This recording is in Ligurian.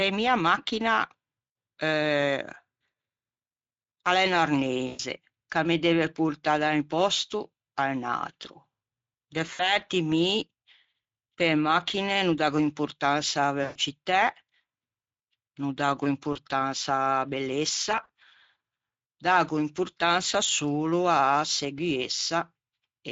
Pe mi a machina a l'é un arneise ch'a me deve portâ da un pòsto à un atro. Defæti pe mi pe-e machine no daggo importansa a-a velocitæ, no daggo importansa a-a bellessa, daggo importansa solo a-a seguessa